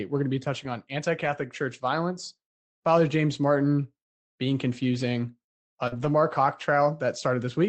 We're going to be touching on anti Catholic church violence, Father James Martin being confusing, uh, the Mark Houck trial that started this